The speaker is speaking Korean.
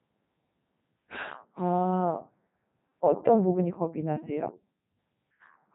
아, 어떤 부분이 겁이 나세요?